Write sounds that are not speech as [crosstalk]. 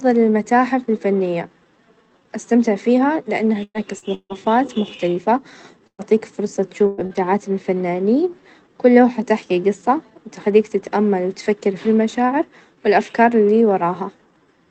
تركيا آخر شي واستمتعت فيها بشكل كبير [hesitation] توقعاتي كانت مرتفعة بسبب التاريخ والثقافة لكن لمن شفت المعالم مثل آيه صوفيا ،وكابدوكيا انبهرت ،الأكل هناك بعد لذيذ ،وكل زاوية فيها تفاصيل جميلة.